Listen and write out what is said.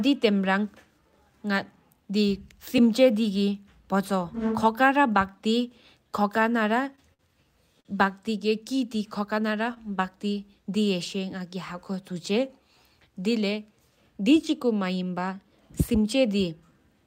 ཆུ་འའི་དཀའ་ཡི་ཁབ་ཀུང་གི་གཟུང་པའི་སྙན་མ་ཕལ་འཫོས་བག་རིག་རང་ཆུ་ང་བསམ་ཆ་བདུནན་ཁྲུས་ཆུ་ཀུ་ཞེ་ག་ཅང་གི་དངོས་གུ་འེ་ཆུ་ཆེ་ཡོད། དེ་ཆུ་ཧྲ་གཅི་མ